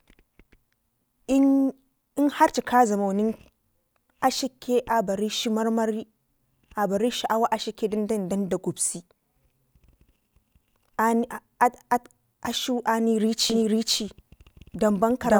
in inharcika dla mo nen akshi ye abarikshi marmari abarikshi sha'awa akashiye danda gubzi akshuke anii irici danban karan